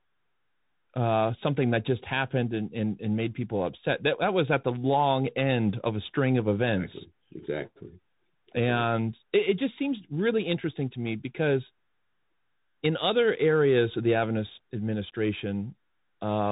uh, something that just happened and, and, and, made people upset. That, that was at the long end of a string of events. Exactly. exactly. And it, it, just seems really interesting to me because in other areas of the Adventist administration, uh,